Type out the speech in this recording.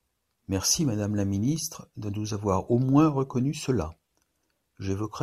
Merci, madame la ministre, de nous avoir au moins reconnu cela ! J’évoquerai